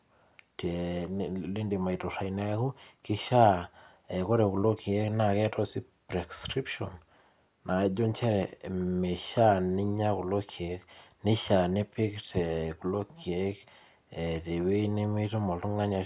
nidim aiturrai. Neeku, kishaa ore kulo keek keeta oshi prescription najo njere mishaa ninya kulo keek, nishaa nipik te kulo keek tewei nemetum oltung'ani